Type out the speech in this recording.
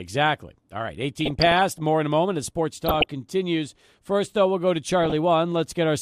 exactly. All right, 18 past. More in a moment as Sports Talk continues. First, though, we'll go to Charlie 1. Let's get